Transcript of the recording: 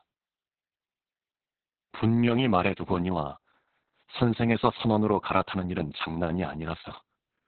분명히 말해두거니와 선생에서 선원으로 갈아타는 일은 장난이 아니라서